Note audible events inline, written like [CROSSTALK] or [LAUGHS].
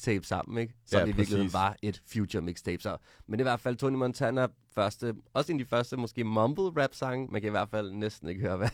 sammen, ikke? Så ja, det i virkeligheden var et future mixtape. Så. Men det er i hvert fald Tony Montana første, også en af de første måske mumble rap sange. Man kan i hvert fald næsten ikke høre, [LAUGHS] hvad,